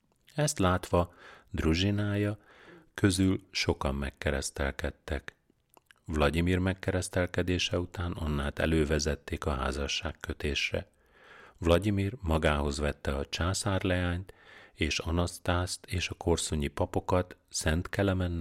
Ezt látva druzsinája közül sokan megkeresztelkedtek. Vladimir megkeresztelkedése után onnát elővezették a házasság kötésre. Vladimir magához vette a császárleányt, és Anasztázt és a korszonyi papokat, Szent Kelemennek,